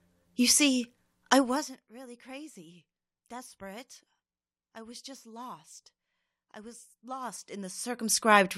You see, I wasn't really crazy, desperate. I was just lost. I was lost in the circumscribed